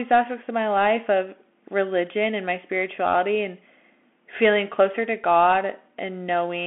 these aspects of my life of religion and my spirituality and feeling closer to God and knowing